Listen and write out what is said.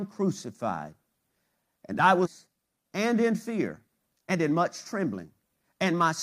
crucified. And I was weakness and in fear and in much trembling. And my